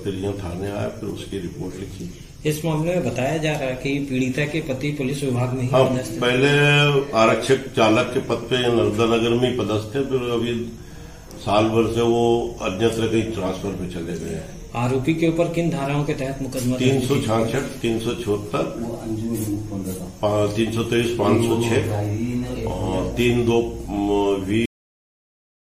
फिर यहाँ थाने आया फिर उसकी रिपोर्ट लिखी इस मामले में बताया जा रहा है कि पीड़िता के पति पुलिस विभाग में हाँ, पहले आरक्षक चालक के पद पे नर्मदा नगर में पदस्थ थे फिर अभी साल भर से वो अन्यत्र कहीं ट्रांसफर पे चले गए हैं आरोपी के ऊपर किन धाराओं के तहत मुकदमा तीन सौ छाछठ तीन सौ छोहत्तर तीन सौ तेईस पाँच सौ छह और तीन दो वी